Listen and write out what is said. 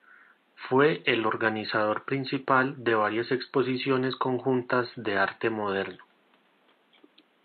Fue el organizador principal de varias exposiciones conjuntas de arte moderno.